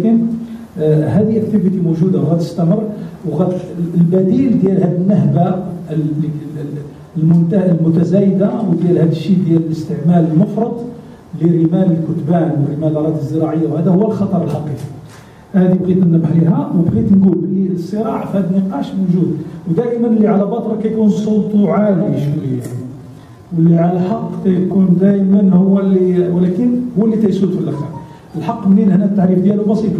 آه، هذه اكتيفيتي موجوده وغتستمر وغت البديل ديال هذه النهبه المتزايده وديال هذا الشيء ديال الاستعمال المفرط لرمال الكتبان ورمال الاراضي الزراعيه وهذا هو الخطر الحقيقي هذه بغيت ننبه وبغيت نقول باللي الصراع في هذا النقاش موجود ودائما اللي على باطره كيكون صوته عالي شويه واللي على الحق تيكون دائما هو اللي ولكن هو اللي تيسود في الاخر الحق منين هنا التعريف ديالو بسيط